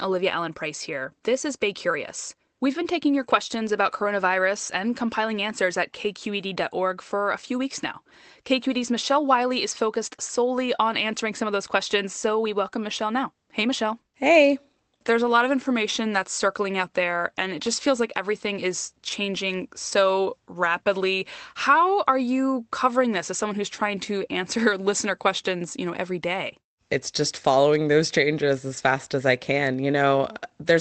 Olivia Allen Price here. This is Bay Curious. We've been taking your questions about coronavirus and compiling answers at kqed.org for a few weeks now. KQED's Michelle Wiley is focused solely on answering some of those questions, so we welcome Michelle now. Hey, Michelle. Hey. There's a lot of information that's circling out there, and it just feels like everything is changing so rapidly. How are you covering this as someone who's trying to answer listener questions, you know, every day? it's just following those changes as fast as I can. You know, there's